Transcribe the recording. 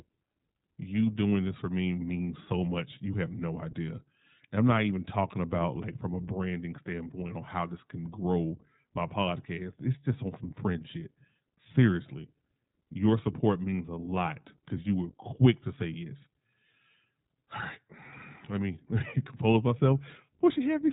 you doing this for me means so much. You have no idea. And I'm not even talking about like from a branding standpoint on how this can grow my podcast. It's just on some friendship. Seriously, your support means a lot because you were quick to say yes. All right let me let me compose myself. Well, she had me